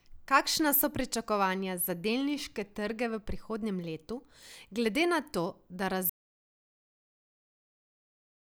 Kakšna so pričakovanja za delniške trge v prihodnjem letu, glede na to, da razviti